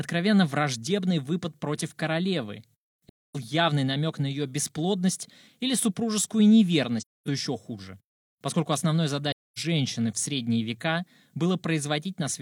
откровенно враждебный выпад против королевы. явный намек на ее бесплодность или супружескую неверность, еще хуже. Поскольку основной задачей женщины в средние века было производить на свет